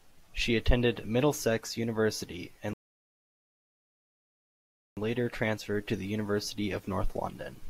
She attended Middlesex University, and later transferred to the University of North London.